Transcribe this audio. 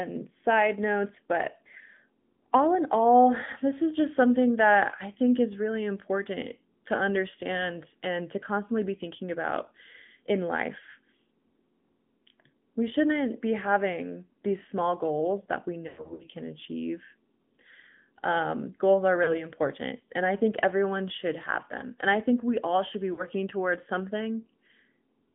and side notes, but all in all, this is just something that I think is really important to understand and to constantly be thinking about in life. We shouldn't be having these small goals that we know we can achieve. Um, goals are really important, and I think everyone should have them. And I think we all should be working towards something